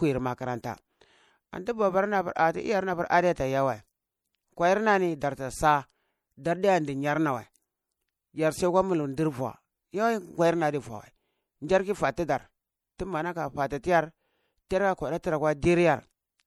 huir makaranta anti babarna pur iyar na pur ade ta iya wəi kwayar na ni darta sa dar diya din yar na wəi yar siya kwa mulum ndir vua yo kwayar na adi vua wəi, ngyar kiyi fa tidar tum mana fati yar tira kuɗa tira kwa div yar,